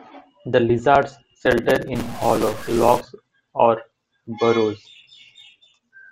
The lizards shelter in hollow logs or burrows.